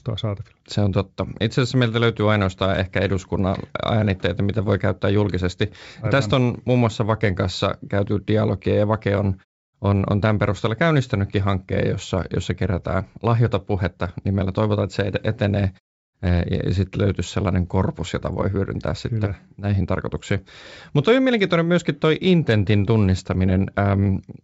saatavilla. Se on totta. Itse asiassa meiltä löytyy ainoastaan ehkä eduskunnan äänitteitä, mitä voi käyttää julkisesti. Aivan. Tästä on muun muassa Vaken kanssa käyty dialogia ja Vake on on, on tämän perusteella käynnistänytkin hankkeen, jossa, jossa kerätään lahjota puhetta, niin meillä toivotaan, että se etenee ja sitten löytyisi sellainen korpus, jota voi hyödyntää sitten Kyllä. näihin tarkoituksiin. Mutta on mielenkiintoinen myöskin toi intentin tunnistaminen. Ähm,